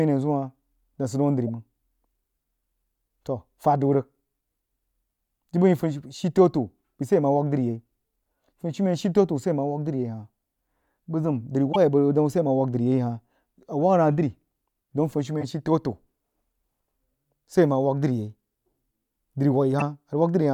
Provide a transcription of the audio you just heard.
yanzu hah dan sid daun anri məg toh fəd zu rig dibbə wain funishumen shii tau-tau sai ama wagha dri yei, funishumen shii tau-tau sai ama wagha dri yei hah, bəg zin driwagha a rig wagha dri yei hah, a wag na dri don funishumen shii tau-tau sai ama wagha dra yei dri wagha hah, a rig wagha dri